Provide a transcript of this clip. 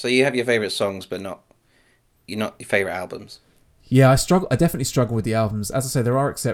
So you have your favorite songs, but not you not your favorite albums. Yeah, I struggle. I definitely struggle with the albums. As I say, there are